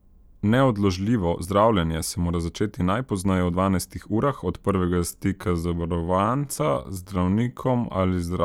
Neodložljivo zdravljenje se mora začeti najpozneje v dvanajstih urah od prvega stika zavarovanca z zdravnikom ali